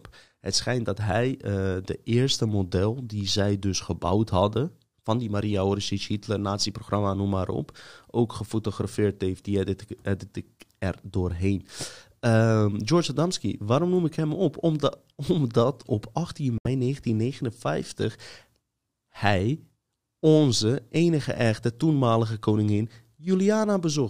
op. Het schijnt dat hij de eerste model die zij dus gebouwd hadden, van die Maria Horicic Hitler nazi-programma, noem maar op, ook gefotografeerd heeft. Die edit ik er doorheen. Ehm, George Adamski, waarom noem ik hem op? Omdat, omdat op 18 mei 1959 hij onze enige echte toenmalige koningin Juliana bezocht.